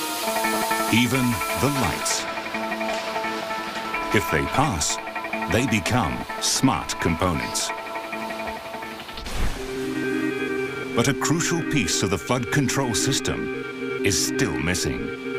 even the lights. If they pass, they become smart components. But a crucial piece of the flood control system is still missing.